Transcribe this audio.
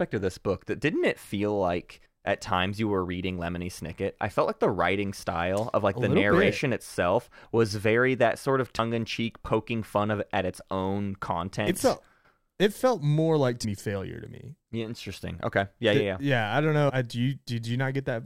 of this book that didn't it feel like at times you were reading Lemony Snicket. I felt like the writing style of like the narration bit. itself was very that sort of tongue in cheek poking fun of at its own content it felt more like Timmy failure to me. Yeah, interesting. Okay. Yeah, it, yeah, yeah. Yeah, I don't know. I, do you did you not get that